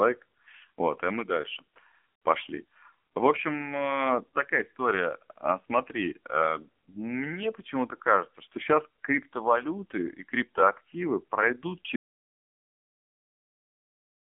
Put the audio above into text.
лайк. Вот, а мы дальше пошли. В общем, э, такая история. А, смотри, э, мне почему-то кажется, что сейчас криптовалюты и криптоактивы пройдут через